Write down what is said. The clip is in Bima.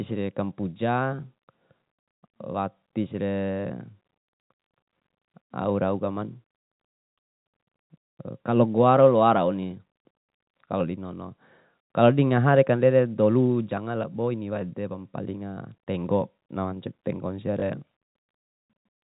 watisire kampuja, watisire au rau kaman kalo goa rau loa rauni, kalo dinono, kalo dingahare kandere dolo janga labo oi niwa edepa ma palinga tenggo, na wancuku tenggona siare,